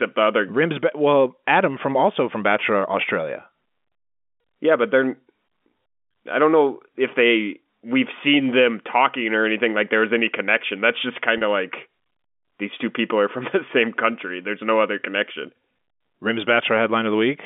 the other rims. Ba- well, Adam from also from Bachelor Australia. Yeah, but they're. I don't know if they we've seen them talking or anything like there was any connection. That's just kind of like these two people are from the same country. There's no other connection. Rims Bachelor headline of the week.